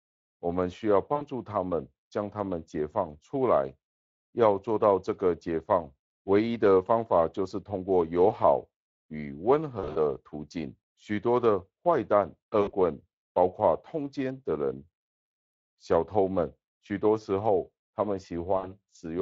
我们需要帮助他们，将他们解放出来。要做到这个解放，唯一的方法就是通过友好与温和的途径。许多的坏蛋、恶棍，包括通奸的人、小偷们。许多时候，他们喜欢使